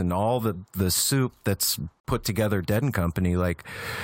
and all the, the soup that's put together Dead and Company. Like,